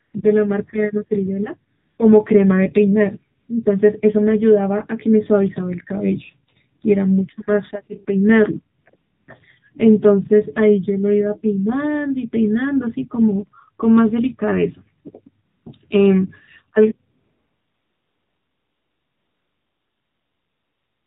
de la marca de Nutrivela, como crema de peinar. Entonces eso me ayudaba a que me suavizaba el cabello y era mucho más fácil peinarlo. Entonces ahí yo lo iba peinando y peinando así como con más delicadeza. Em, al-